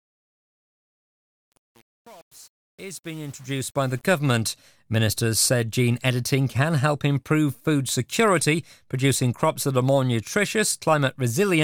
marketing of so called gene edited crops is being introduced by the government. Ministers said gene editing can help improve food security, producing crops that are more nutritious, climate resilient,